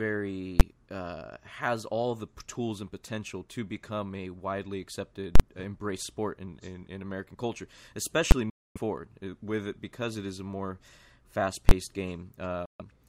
very uh, has all the tools and potential to become a widely accepted embraced sport in, in, in American culture, especially forward uh, with it because it is a more fast paced game. Um,